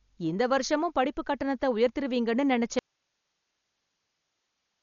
இந்த வருஷமும் படிப்புக் கட்டணத்த உயர்த்திருவீங்கன்னு நினச்சேன்,